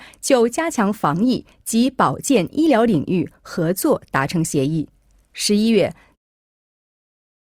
就加强防疫及保健医疗领域合作达成协议。”十一月，南北韩举行保